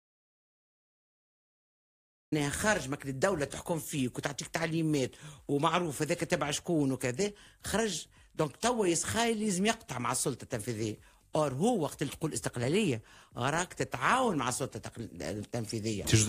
مازال معناها خارج ماكل الدوله تحكم فيك وتعطيك تعليمات ومعروف هذاك تبع شكون وكذا خرج دونك توا اسرائيل لازم يقطع مع السلطه التنفيذيه اور هو وقت اللي تقول استقلاليه راك تتعاون مع السلطه التنفيذيه جزء